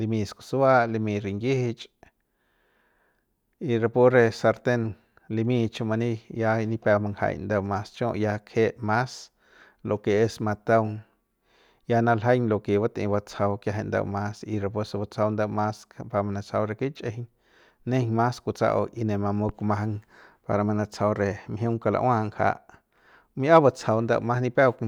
Limy skusua limy rinyijich y ra pu re sarten limy chu mani ya nipep mbanjaik ndeu mas chiu ya kje mas lo ke es mataung ya naljaiñ lo ke bat'ey batsajau ki'iajai ndeu mas y rapu se batsajau ndeu mas pa mantsajau re kichꞌijiñ njeiñ mas kutsa'au y ne mamu kumajang par manatsajau re mjiung kalaua ngja mi'ia batsajau ndeu mas nipep